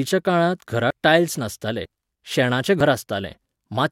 काळांत घराक टायल्स नासताले, शेणाचें घर आसतालें,